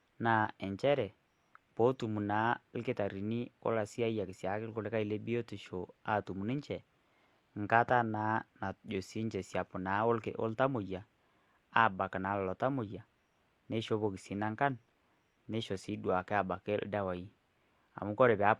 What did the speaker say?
naa inchere pootum naa irkitarini olaisiayiak lebiotisho aaatum ninche enkata naa najo niininche esiap naa oltamoyia aabak naa lelo tamoyiai neishopoki sii nena nankan neisho sii duake naa ildawai amu ore pee